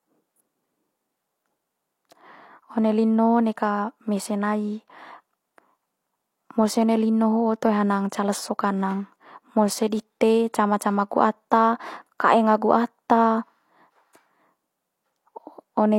One lino neka mese nai, mose one lino ho'o toe hanang ca leso kanang. Mose dite cama cama agu ata, kaeng agu ata o- one